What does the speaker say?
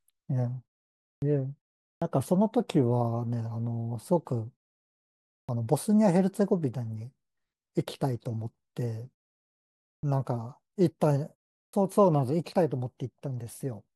えええ、なんかその時はね、あの、すごく、あの、ボスニア・ヘルツェゴビナに行きたいと思って、なんか、行った、そうそうなんです、行きたいと思って行ったんですよ。